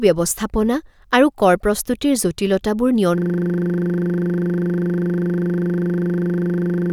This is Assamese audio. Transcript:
ব্যৱস্থাপনা আৰু কৰ প্ৰস্তুতিৰ জটিলতাবোৰ নিয়ন্ত্ৰণ যথেষ্ট